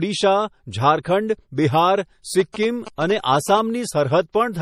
ઓડિશા, ઝારખંડ, બિહાર, સિક્કિમ અને આસામની સરહદ પણ